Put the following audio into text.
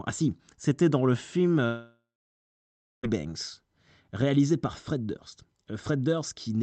ah si, c'était dans le film Banks, réalisé par Fred Durst. Euh, Fred Durst qui